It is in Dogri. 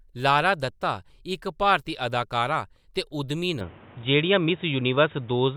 लारा दत्ता इक भारती अदाकारा ते उद्यमी न जेह्‌‌ड़ियां मिस यूनिवर्स दो